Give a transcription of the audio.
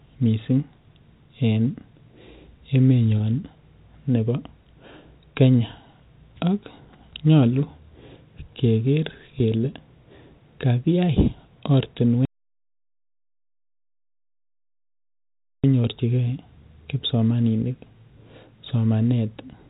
missing emenyon ih nebo Kenya. Ak nyolu keker kele kakiyai ortinuek konyorchike kibsomaninik somanet